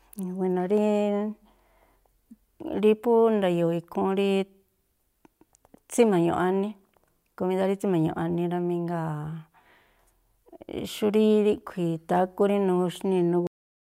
Buéno̱, ri phú nda̱yo̱o̱ ikhúún rí tsíma̱ñuꞌ ání, komídá rí tsíma̱ñuꞌ ání rámí, jngáa̱ xú rí ríꞌkhui̱ tákú rí nuxnii̱ nugu̱jue̱,